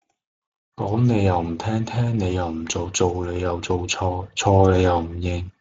講你又唔聽聽你又唔做做你又做錯錯你又唔認